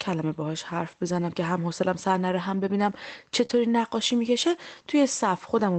کلمه باهاش حرف بزنم که هم حوصلم سر نره هم ببینم چطوری نقاشی میکشه توی صف خودم و